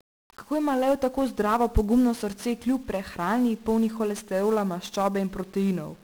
Kako ima lev tako zdravo, pogumno srce, kljub prehrani, polni holesterola, maščobe in proteinov?